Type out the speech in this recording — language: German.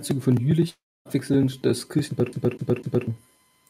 Herzöge von Jülich abwechselnd das Kirchenpatronat inne.